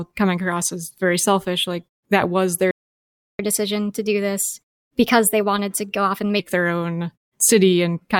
coming across as very selfish, like that was their decision to do this because they wanted to go off and make their own city and kind